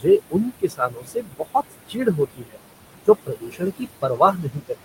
उन किसानों से बहुत चिढ़ होती है जो प्रदूषण की परवाह नहीं करते हैं।